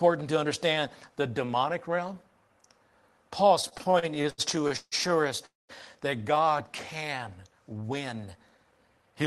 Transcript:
important to understand the demonic realm, Paul's point is to assure us that God can win his